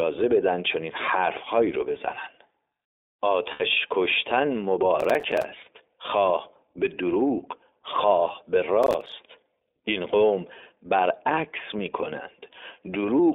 اجازه بدن چنین حرفهایی رو بزنن آتش کشتن مبارک است خواه به دروغ خواه به راست این قوم برعکس می کنند دروغ